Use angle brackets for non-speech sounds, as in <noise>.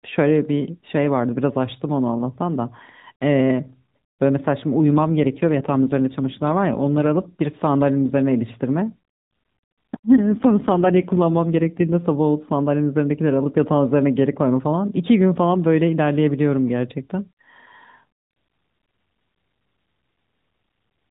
şöyle bir şey vardı biraz açtım onu Allah'tan da. Ee, böyle mesela şimdi uyumam gerekiyor ve yatağımın üzerinde çamaşırlar var ya onları alıp bir sandalyenin üzerine iliştirme. <laughs> Sonra sandalyeyi kullanmam gerektiğinde sabah oldu sandalyenin üzerindekileri alıp yatağın üzerine geri koyma falan. İki gün falan böyle ilerleyebiliyorum gerçekten.